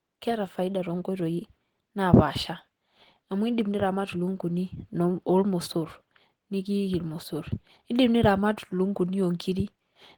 Keeta faida too nkoitoi napaasha amu iindim niramat lukung'uni nor oormosor nekiiki irmosor, indim niramat lukung'uni oo nkirik